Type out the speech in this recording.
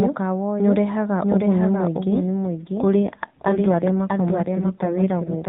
Mũkawa ũyũ nĩ ũrehaga ũguni mũingĩ kũrĩ andũ arĩa makoragwo makĩruta wĩra gũkũ